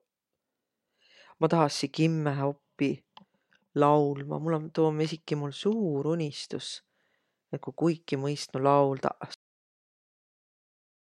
Ma tahassiq kimmähe oppiq laulma. Mul om, tuu om esiki mul suur unistus, et ma kuiki mõistnuq lauldaq.